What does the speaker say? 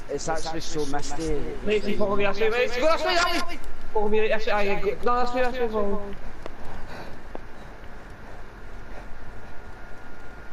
it's actually so misty. Mate, follow me, that's me, mate. Go, that's me, that's me. Follow me, that's me. No, that's me, that's me.